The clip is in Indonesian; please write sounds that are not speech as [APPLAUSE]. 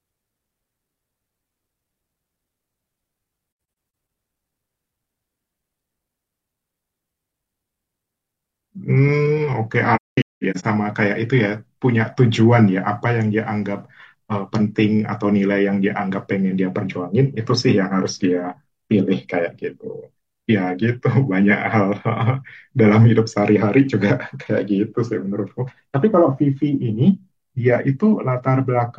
Hmm, oke, arti ya, ya sama kayak itu ya, punya tujuan ya, apa yang dia anggap eh, penting atau nilai yang dia anggap pengen dia perjuangin, itu sih yang harus dia pilih kayak gitu. Ya gitu, [LAUGHS] banyak hal [LAUGHS] dalam hidup sehari-hari juga [LAUGHS] kayak gitu sih menurutku. Tapi kalau Vivi ini, dia itu latar